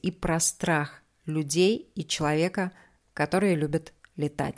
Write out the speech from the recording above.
и про страх людей и человека, которые любят летать.